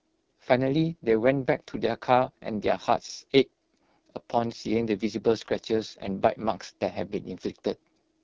finally they went back to their car and their hearts's ached upon seeing the visible scratches and bite marks that had been inflicted